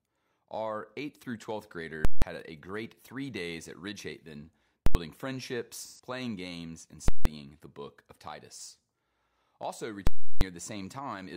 Our 8th through 12th graders had a great three days at Ridge Haven, building friendships, playing games, and studying the book of Titus. Also returning near the same time is